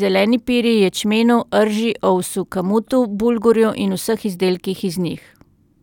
zeleni piri, ječmenu, rži, ovsu, kamutu, bulgurju in vseh izdelkih iz njih.